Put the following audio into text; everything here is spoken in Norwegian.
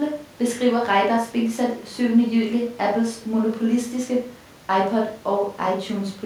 beskriver Reidar Spigseth 7. juli Apples monopolistiske iPod- og iTunes-politikk.